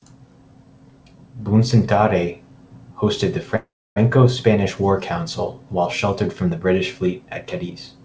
"Bucentaure" hosted the Franco-Spanish war council while sheltered from the British fleet at Cadiz.